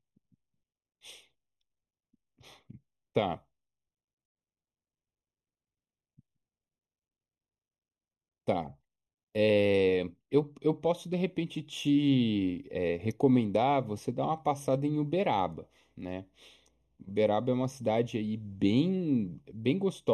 Tá, tá. É, eu, eu posso de repente te é, recomendar você dar uma passada em Uberaba, né? Uberaba é uma cidade aí bem, bem gostosa